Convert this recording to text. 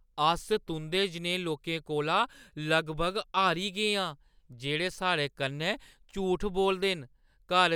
अस तुंʼदे जनेहे लोकें कोला लगभग हारी गे आं जेह्ड़े साढ़े कन्नै झूठ बोलदे न, घर